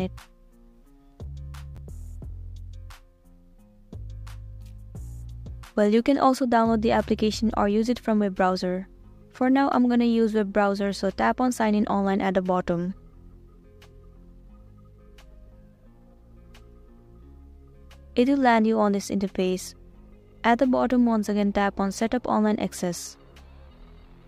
it. Well, you can also download the application or use it from web browser. For now, I'm gonna use web browser, so tap on sign in online at the bottom. It will land you on this interface. At the bottom, once again tap on setup online access.